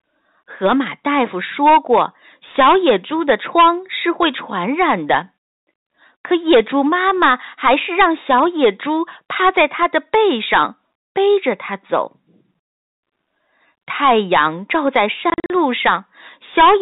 河马大夫说过，小野猪的疮是会传染的。可野猪妈妈还是让小野猪趴在它的背上，背着它走。太阳照在山路上，小